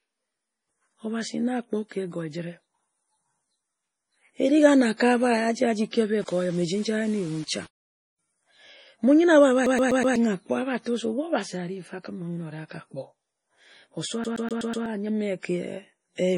Obasina akpor ka egor ejitre erig anakae abhi a ji aji keb-ye ka oyim, eji nji a yenni-yeh-o, chang mon-ni nyen abho ahba ching akpor, ator se ohbu Obasi ahri-mfa kǝn moni-nyen ohrie kǝn akpor. Osowor ahba yimi yeh ka eyoh.